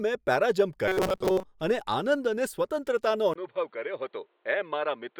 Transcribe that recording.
મેં પેરાજમ્પ કર્યો હતો અને આનંદ અને સ્વતંત્રતાનો અનુભવ કર્યો હતો, એમ મારા મિત્રએ